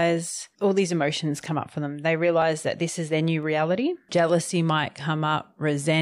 all these emotions come up for them. They realize that this is their new reality. Jealousy might come up,